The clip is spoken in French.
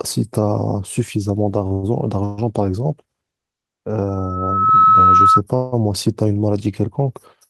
si t'as suffisamment d'argent, d'argent, par exemple, euh, ben, je sais pas moi, si t'as une maladie quelconque,